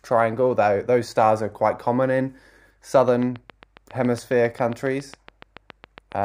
triangle. Though those stars are quite common in southern hemisphere countries.